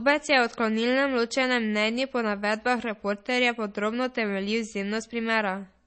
Zobec je v odklonilnem ločenem mnenju po navedbah Reporterja podrobno utemeljil izjemnost primera.